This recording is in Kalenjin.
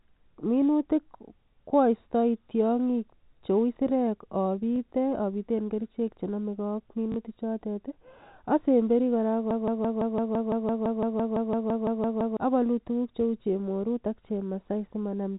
minutik ko astoi tiong'ik cheu isirek obite obiten kerichek chenomeke ak minutichotet i, osemberi kora ak abolu tukuk cheu chemorut ak chemasai simanam